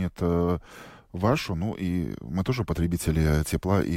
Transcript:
э, вашу, ну и мы тоже потребители тепла, и